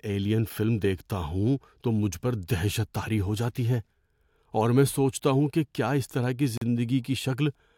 "alien" film دیکھتا ہوں تو مجھ پر دہشت طاری ہو جاتی ہے اور میں سوچتا ہوں کہ کیا اس طرح کی زندگی کی شکل